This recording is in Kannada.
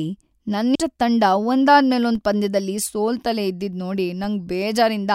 ನನ್ನಿಷ್ಟದ್ ತಂಡ ಒಂದಾದ್ಮೇಲೊಂದ್‌ ಪಂದ್ಯದಲ್ಲಿ ಸೋಲ್ತಲೇ ಇದ್ದಿದ್‌ ನೋಡಿ ನಂಗ್‌ ಬೇಜಾರಿಂದ